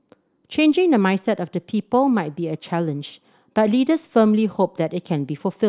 changing the mindset of the people might be a challenge but leaders firmly hope that it can be fulfilled